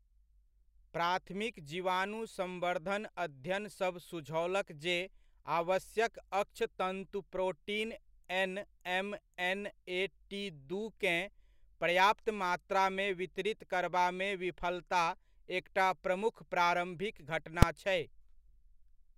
प्राथमिक जीवाणु संवर्धन अध्ययनसभ सुझओलक जे आवश्यक अक्षतन्तु प्रोटीन एन.एम.एन.ए.टी.दू केँ पर्याप्त मात्रामे वितरित करबामे विफलता एकटा प्रमुख प्रारम्भिक घटना छै।